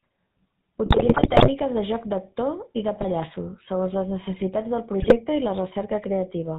Utilitza tècniques de joc d'actor i de pallasso, segons les necessitats del projecte i la recerca creativa.